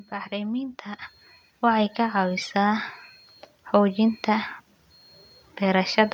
Bacriminta waxay ka caawisaa xoojinta beerashada